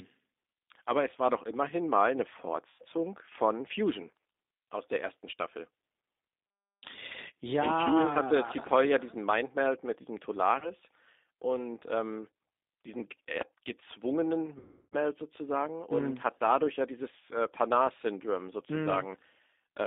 Aber es war doch immerhin mal eine Fortsetzung von Fusion aus der ersten Staffel. Ja. In Fusion hatte Tipoy ja diesen Mindmeld mit diesem Tolaris und ähm, diesen äh, gezwungenen Mindmeld sozusagen und mhm. hat dadurch ja dieses äh, Panar-Syndrom sozusagen mhm.